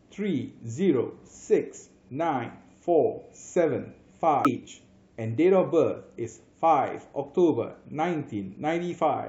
three zero six nine four seven five H and date of birth is five October nineteen ninety nine